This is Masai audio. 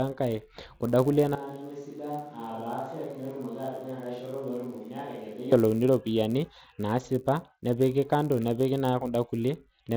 nkae kunda kulie naa nemesidan, ataa fake netumoki atipika enkae shoto petumokini ategel neyiolouni ropiyiani, nasipa nepiki kando, nepiki naa kunda kulie